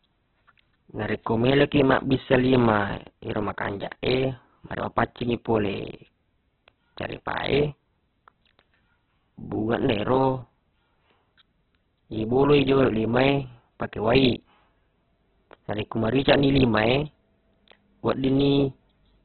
Narekko meloq kiq mabbisa lima ero makanjaq ebaraq mapaccingngi pole carepa e bungeq na ero ibolo i joloq lima e pake wai narekko maricaq ni lima e weddinni